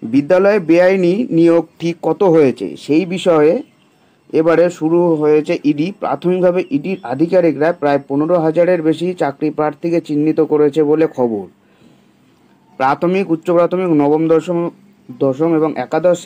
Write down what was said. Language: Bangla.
বিদ্যালয়ে বেআইনি নিয়োগ ঠিক কত হয়েছে সেই বিষয়ে এবারে শুরু হয়েছে ইডি প্রাথমিকভাবে ইডির আধিকারিকরা প্রায় পনেরো হাজারের বেশি চাকরি প্রার্থীকে চিহ্নিত করেছে বলে খবর প্রাথমিক উচ্চ প্রাথমিক নবম দশম দশম এবং একাদশ